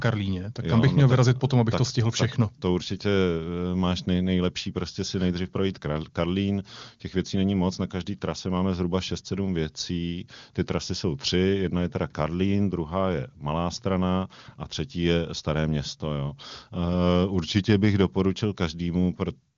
Karlíně, tak kam jo, bych no měl no, vyrazit potom, abych tak, to stihl všechno? Tak to určitě eh, máš nej, nejlepší prostě si nejdřív projít Karlín. Těch věcí není moc, na každé trase máme zhruba 6-7 věcí. Ty trasy jsou tři, jedna je teda Karlín, druhá je Malá strana a třetí je Staré město. Jo. Uh, určitě bych doporučil každému, protože